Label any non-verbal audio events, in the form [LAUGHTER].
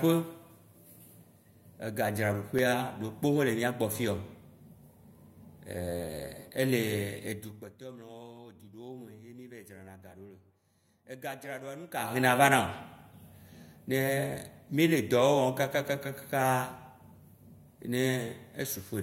egadzraoƒea, ɖekpe me le miagbɔ fiyo. [HESITATION] Ele edzu kpɔtɔe mlɔewo, edzu ɖewo me ye mì va yi dzrana ga ɖo le. Ega dzraɖoa, nuka ehena vanao? Ne mì le dɔwo wɔm kakakaka esu ƒe